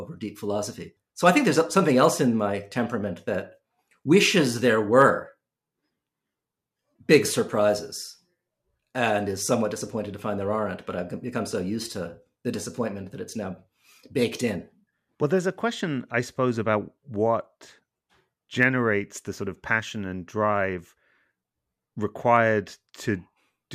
over deep philosophy. So I think there's something else in my temperament that wishes there were big surprises and is somewhat disappointed to find there aren't, but I've become so used to the disappointment that it's now baked in. Well, there's a question, I suppose, about what generates the sort of passion and drive required to